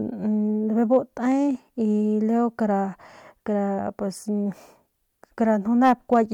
bebu te y luego kara kara pus a kara nju nep kua ki